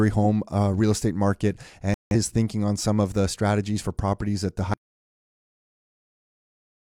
home uh, real estate market and his thinking on some of the strategies for properties at the higher